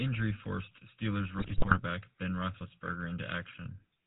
injury forced Steelers rookie quarterback Ben Roethlisberger into action.